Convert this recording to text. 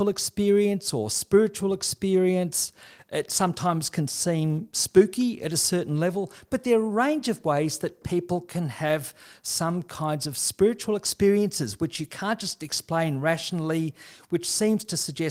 experience or spiritual experience, it sometimes can seem spooky at a certain level, but there are a range of ways that people can have some kinds of spiritual experiences which you can't just explain rationally, which seems to suggest